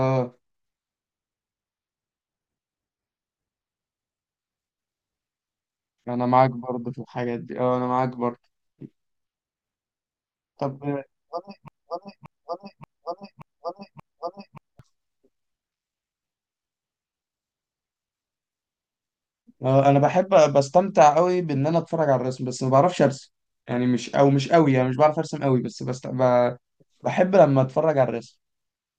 اه أنا معاك برضه في الحاجات دي اه أنا معاك برضه طب آه، قولي- ما آه، انا بحب بستمتع قوي بان انا اتفرج على الرسم بس ما بعرفش ارسم يعني مش او مش قوي يعني مش بعرف ارسم قوي بس بست... ب... بحب لما اتفرج على الرسم